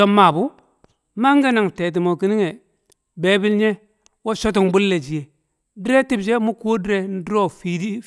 son ma bu, mange nang tetumo kining ngye, bebil nye we shotung bulle shiye, dire tibshe mu kuwo dire ndure fiidi